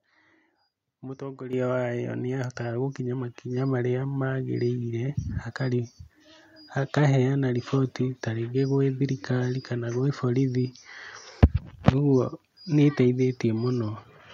mũtongoria wa ĩ yo nĩ ahotaga gũkinya makinya marĩa magĩrĩire na akaheyana riboti ta rĩngĩ gwĩ thirikari kana gwĩ borithi, ũguo nĩĩteithĩtie mũno.